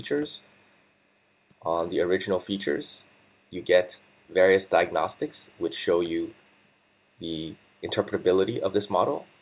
features. On the original features, you get various diagnostics which show you the interpretability of this model.